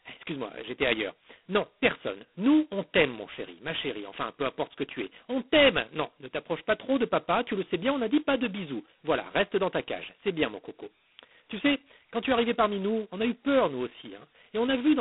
Ah, excuse-moi, j'étais ailleurs. Non, personne. Nous, on t'aime, mon chéri, ma chérie, enfin, peu importe ce que tu es. On t'aime Non, ne t'approche pas trop de papa, tu le sais bien, on n'a dit pas de bisous. Voilà, reste dans ta cage, c'est bien, mon coco. Tu sais, quand tu es arrivé parmi nous, on a eu peur, nous aussi, hein, et on a vu dans